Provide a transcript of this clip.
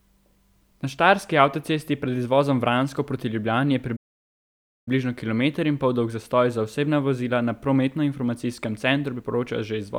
Na štajerski avtocesti pred izvozom Vransko proti Ljubljani je približno kilometer in pol dolg zastoj, za osebna vozila na prometnoinformacijskem centru priporočajo že izvoz